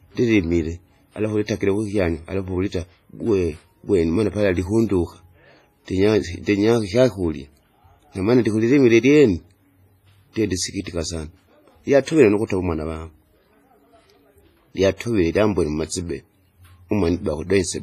ndilimile, alakulitagire kukyanya alipo ulita gwe gwe numwene pala likunduka, ndinyanzi ndinya- ikyakurya, ndomana ndikulilimile ilyeni, ndie ndisikitika sana, lyatuvere nukutuva umwana wangu. Lyatovile ilyambwene umasibe, umwene uba ukude isebele